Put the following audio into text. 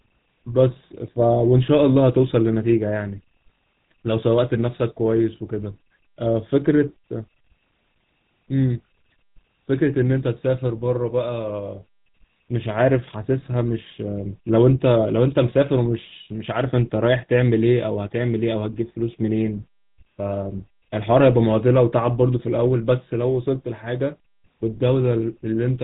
بس ف وان شاء الله هتوصل لنتيجه يعني لو سوقت لنفسك كويس وكده آه، فكره مم. فكره ان انت تسافر بره بقى مش عارف حاسسها مش لو انت لو انت مسافر ومش مش عارف انت رايح تعمل ايه او هتعمل ايه او هتجيب فلوس منين فالحوار هيبقى معضلة وتعب برضو في الاول بس لو وصلت لحاجة والدولة اللي انت